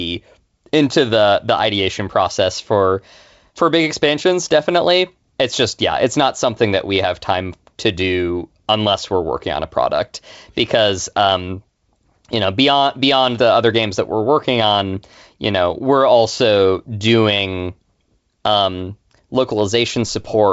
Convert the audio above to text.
the into the the ideation process for for big expansions. Definitely, it's just yeah, it's not something that we have time to do unless we're working on a product because um, you know beyond beyond the other games that we're working on you know, we're also doing um, localization support